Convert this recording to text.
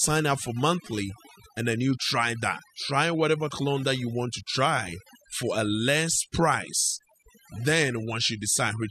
sign up for monthly and then you try that. Try whatever cologne that you want to try for a less price. Then, once you decide which